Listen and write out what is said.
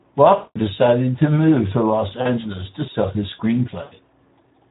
Walker decided to move to Los Angeles to sell his screenplay.